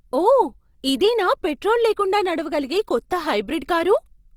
ఓ! ఇదేనా పెట్రోల్ లేకుండా నడవగలిగే కొత్త హైబ్రిడ్ కారు?